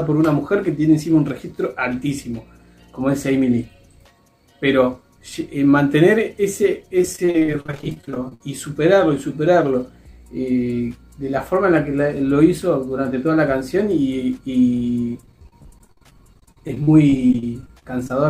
por una mujer que tiene encima un registro altísimo, como es Emily. Pero eh, mantener ese, ese registro y superarlo y superarlo eh, de la forma en la que lo hizo durante toda la canción y es muy cansador